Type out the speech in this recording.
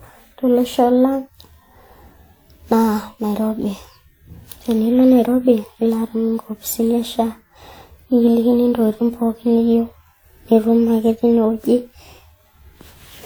tolosho lang na nairobi tenilo nairobi nilo atum inkopisini e Sha nikilikini ntokitin pooki niyieu, itum ake tineweuji,